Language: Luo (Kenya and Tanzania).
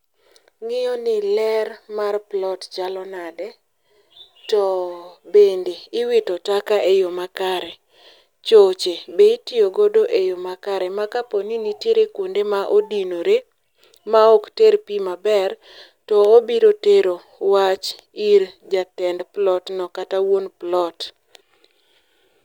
ng'iyo ni ler mar plot chalo nade, to bende iwito taka e yo makare. Choche, be itiyogodo e yo makare. Ma ka po ni nitiere kuonde ma odinore ma ok ter pi maber to obiro tero wach ir jatend plot, no kata wuon plot.